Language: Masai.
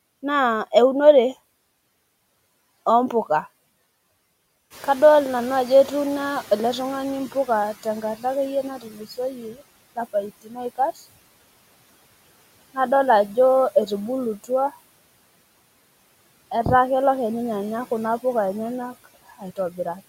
naa eunore oo mpuka, kadol nanu ajo etuuno ele tungani mpuka te nkata natulusoyie, toolapaitin oikash, nadol ajo etubulutua, etaa kelo ake ninye anya kuna puka enyenak aitobiraki,